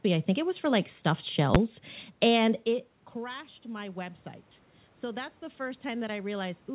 I think it was for like stuffed shells, and it crashed my website. So that's the first time that I realized, ooh,